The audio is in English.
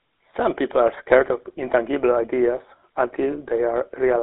Some people are scared of intangible ideas until they are